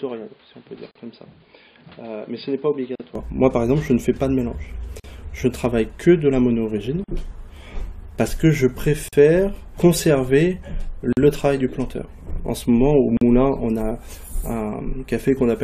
éditoriale, si on peut dire comme ça. Euh, mais ce n'est pas obligatoire. Moi, par exemple, je ne fais pas de mélange. Je travaille que de la mono-origine parce que je préfère conserver le travail du planteur. En ce moment, au Moulin, on a un café qu'on appelle